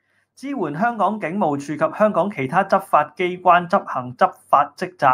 支援香港警務處及香港其他執法機關執行執法職責